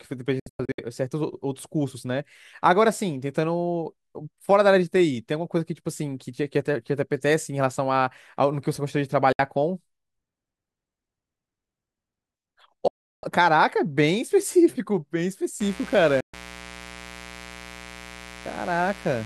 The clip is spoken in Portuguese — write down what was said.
que pretende fazer certos ou- outros cursos, né? Agora sim, tentando, fora da área de TI, tem alguma coisa que, tipo assim, que te, que te, que te apetece em relação a, ao no que você gostaria de trabalhar com? caraca, bem específico, bem específico, cara. Caraca.